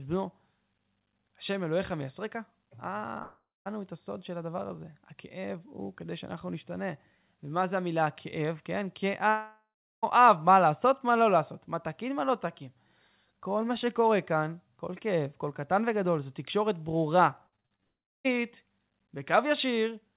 את בנו, השם אלוהיך מייסרקה? אה, הבנו את הסוד של הדבר הזה. הכאב הוא כדי שאנחנו נשתנה. ומה זה המילה כאב, כן? כאב, אב, מה לעשות, מה לא לעשות, מה תקין, מה לא תקין. כל מה שקורה כאן, כל כאב, כל קטן וגדול, זו תקשורת ברורה, מיידית, בקו ישיר,